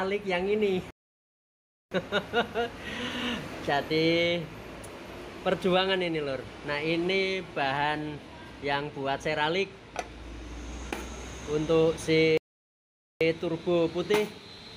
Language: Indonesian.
yang ini jadi perjuangan ini lor. nah ini bahan yang buat seralik untuk si turbo putih